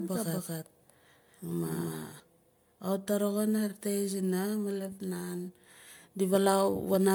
ka baxaat ma xawit a roxin arete zina maluf naan di valaau vaanaan